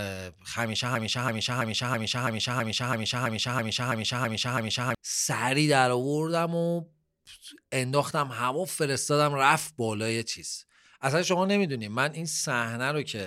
همیشه سری در آوردم و انداختم هوا فرستادم رفت بالای چیز اصلا شما نمیدونیم من این صحنه رو که